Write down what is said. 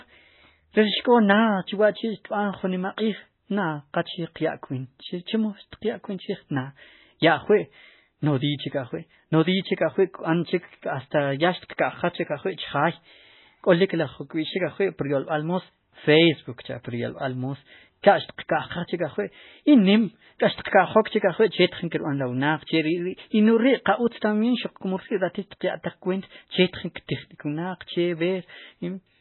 re ri xk'oo naad wa'chi' xtb'an jun nimaq'iij naad qachee qya'nkweet chriij naad ya ajwi'nodiiy chik ajwi' nodiiy chik ajwi'kb'anchik hasta ya xtiq ka'jqaj chikajwi' chjaay k'olik ri jun kb'ixik ajwi' pu ryolb'al moos fasebook pur yolb'al moos tla' xtiq ka'jqaj chik ajwi' i nim ka'xtiq ka'jok chik ajwi' chet jin kirb'an ri wnaq che ril ri n'oj ri' qautz tambien kun rii xtiq ya'taaj kweent chetjin ktijnik wnaq che b'eer nim